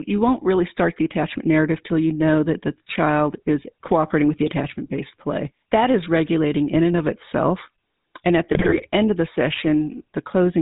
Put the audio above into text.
you won't really start the attachment narrative till you know that the child is cooperating with the attachment based play. That is regulating in and of itself. And at the very end of the session, the closing